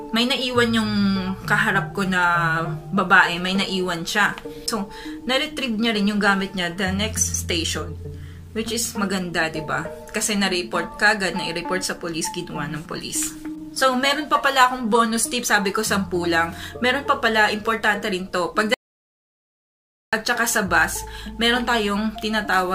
may naiwan yung kaharap ko na babae, may naiwan siya. So, na-retrieve niya rin yung gamit niya the next station. Which is maganda, ba diba? Kasi na-report kagad, na-report sa police, ginawa ng police. So, meron pa pala akong bonus tip, sabi ko sampu lang. Meron pa pala, importante rin to. Pagdating at saka sa bus, meron tayong tinatawag